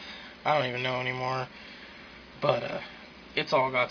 I don't even know anymore. But uh, it's all got some